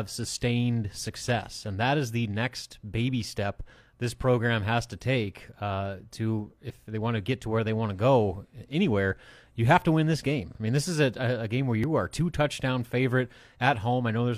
sustained success, and that is the next baby step this program has to take uh, to if they want to get to where they want to go anywhere you have to win this game i mean this is a, a, game where you are two touchdown favorite at home i know there's